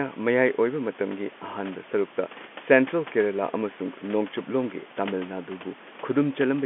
ꯃꯌꯥꯏ ꯑꯣꯏꯕ ꯃꯇꯝꯒꯤ ꯑꯍꯥꯟꯕ ꯁꯔꯨꯛꯇ ꯁꯦꯟꯇ꯭ꯔꯦꯜ ꯀꯦꯔꯂ ꯑꯃꯁꯨꯡ ꯅꯣꯡꯆꯨꯞ ꯂꯣꯝꯒꯤ ꯇꯥꯃꯤꯜ ꯅꯥꯗꯨꯕꯨ ꯈꯨꯗꯨꯝ ꯆꯟꯂꯝꯕ